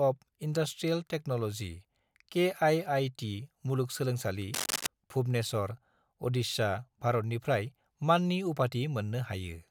Of industrial technology (KIIT) मुलुग सोलोंसालि, भुवनेश्वर, अडिशा, भारतनिफ्राय माननि उपाधि मोननो हायो।